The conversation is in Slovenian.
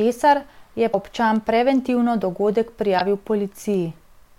ničesar, je občan preventivno dogodek prijavil policiji.